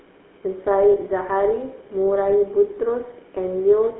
Said Zahari Murray Buttrose and Teo